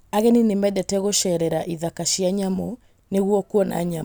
Ageni nĩ mendete gũceerera ithaka cia nyamũ nĩguo kuona